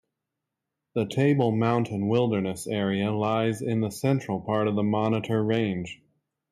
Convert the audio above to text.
The Table Mountain Wilderness Area lies in the central part of the Monitor Range.